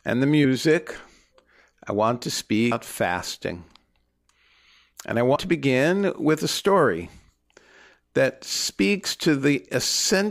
and the music, I want to speak about fasting. And I want to begin with a story that speaks to the essential